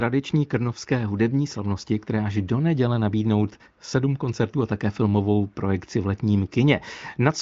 tradiční krnovské hudební slavnosti, které až do neděle nabídnout sedm koncertů a také filmovou projekci v letním kině. Na